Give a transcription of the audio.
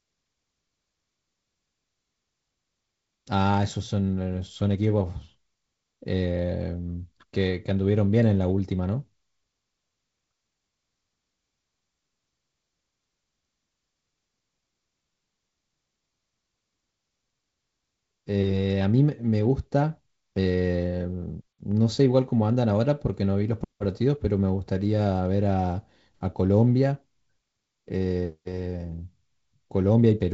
Ah, esos son, eh, son equipos eh, que, que anduvieron bien en la última, ¿no? Eh, a mí me me gusta, eh, no sé igual cómo andan ahora porque no vi los partidos, pero me gustaría ver a, a Colombia, eh, eh, Colombia y Perú